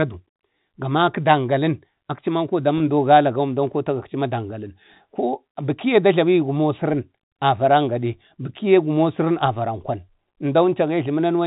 ga maki dangalən, akchi manko daməmdə no galagau almdau ko ta gakchi ma dangalən. Ko bəkiye dajlamigi gumo sərən gadi bikiye gumo serim avaran kwan, əmdau ənchu yajləmi manuwan